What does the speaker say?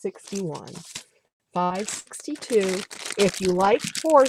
562. If you like